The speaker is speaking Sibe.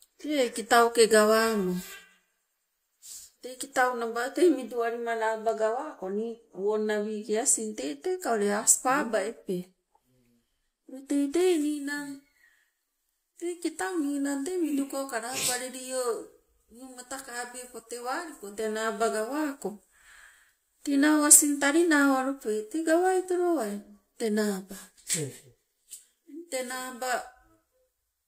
tee kitau ke gawamo tei kitau naba tei midualima naaba gawako nii wonnawike asing teteka ule aas paaba epe ule teitei ninang tei kitau ninang miduko kalapalilio wiumata kabie potewaliko tee naaba gawako tei nau asing talinawalupe tee gawaitolowai naaba. Eng tee naaba